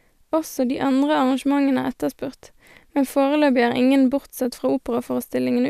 Også de andre arrangementene er etterspurt, men foreløpig er ingen bortsett fra operaforestillingene